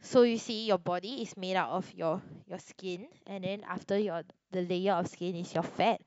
so you see your body is made up of your your skin and then after your the layer of skin is your fat